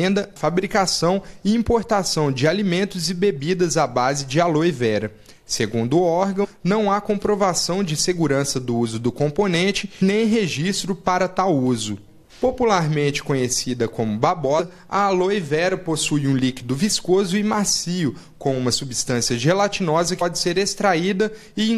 venda, fabricação e importação de alimentos e bebidas à base de aloe vera. Segundo o órgão, não há comprovação de segurança do uso do componente nem registro para tal uso. Popularmente conhecida como babosa, a aloe vera possui um líquido viscoso e macio, com uma substância gelatinosa que pode ser extraída e